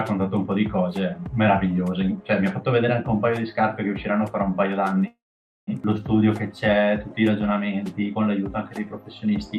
raccontato un po' di cose meravigliose, cioè mi ha fatto vedere anche un paio di scarpe che usciranno fra un paio d'anni, lo studio che c'è, tutti i ragionamenti, con l'aiuto anche dei professionisti,